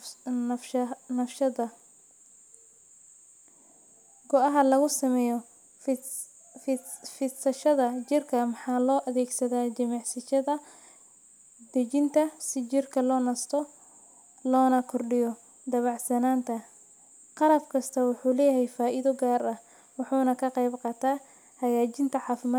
neefsashada. Go’aha lagu sameeyo fidsashada jirka waxaa loo adeegsadaa jimicsiyada dejinta si jirka loo nasto loona kordhiyo dabacsanaanta. Qalab kastaa wuxuu leeyahay faa’iido gaar ah, wuxuuna ka qeyb qaataa hagaajinta caafimaadka